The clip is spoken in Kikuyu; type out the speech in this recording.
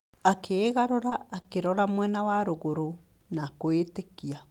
Akĩgarũra akĩrora mwena wa rũgũrũ na kwĩĩtĩkia.